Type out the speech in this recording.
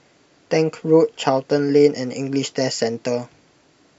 Tank Road Charlton Lane and English Test Centre